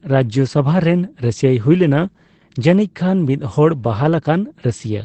ᱨᱟᱡᱡᱚᱥᱚᱵᱷᱟ ᱨᱮᱱ ᱨᱟᱹᱥᱤᱭᱟᱹᱭ ᱦᱩᱭᱞᱮᱱᱟ, ᱡᱟᱹᱱᱤᱡᱠᱷᱟᱱ ᱢᱤᱫᱦᱚᱲ ᱵᱟᱦᱟᱞ ᱟᱠᱟᱱ ᱨᱟᱹᱥᱤᱭᱟᱹ ᱾